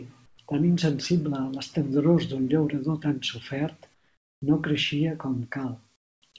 tan insensible a les tendrors d'un llaurador tan sofert, no creixia com cal.